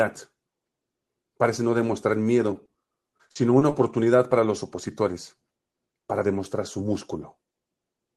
Parece no demostrar miedo, sino una oportunidad para los opositores, para demostrar su músculo.